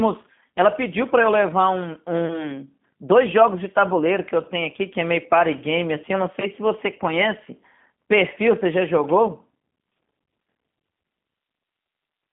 Ela pediu pra eu levar um, um- dois jogos de tabuleiro que eu tenho aqui, que é meio party game, assim. Eu não sei se você conhece. Perfil, você já jogou?